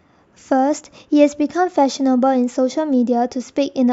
first it has become fashionable in social media to speak in